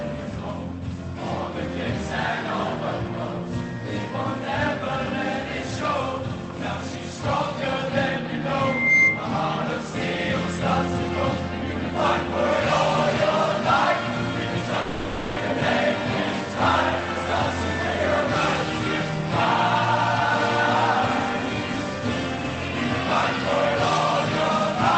high.